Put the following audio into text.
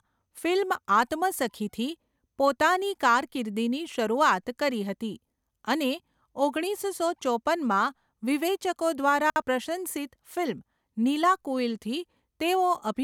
film 'આત્મસખી'થી પોતાની કારકિર્દીની શરૂઆત કરી હતી અને ઓગણીસસો ચોપનમાં વિવેચકો દ્વારા પ્રશંસિત ફિલ્મ 'નીલાકુઈલ'થી તેઓ